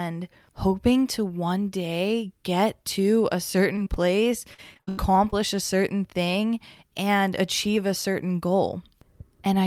and hoping to one day get to a certain place, accomplish a certain thing, and achieve a certain goal. And I